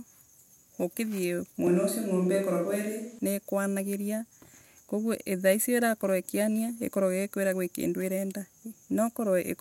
ukithie mwena ucio ng’ombe ikoragwa iri ngombe niikwanagiria, koguo riria ikaragwa ikiania irakwira gwi kindu. Irakorwa ikienda nokorwe